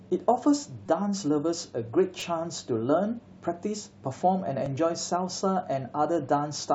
it offers dance lovers a great chance to learn practice perform and enjoy Salsa and other dance